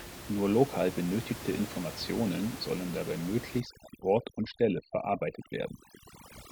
Nur lokal benötigte Informationen sollen dabei möglichst an „Ort und Stelle“ verarbeitet werden.